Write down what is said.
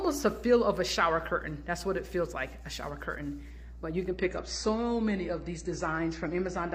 almost a feel of a shower curtain. That's what it feels like, a shower curtain. But you can pick up so many of these designs from Amazon.com.